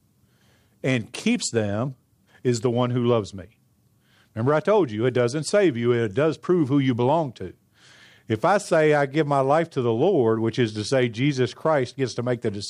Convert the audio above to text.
and keeps them is the one who loves me. Remember, I told you it doesn't save you, it does prove who you belong to. If I say I give my life to the Lord, which is to say Jesus Christ gets to make the